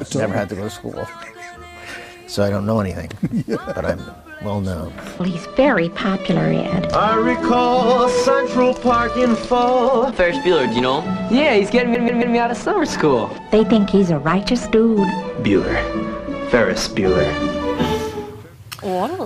never had to go to school. so I don't know anything, yeah. but I'm well known. Well, he's very popular, Ed. I recall Central Park in fall. Ferris Bueller, do you know him? Yeah, he's getting me out of summer school. They think he's a righteous dude. Bueller. Ferris Bueller. What a